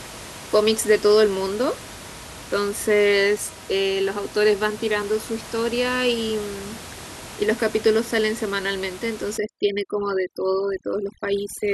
cómics de todo el mundo. Entonces, eh, los autores van tirando su historia y, mm, y los capítulos salen semanalmente. Entonces, tiene como de todo, de todos los países,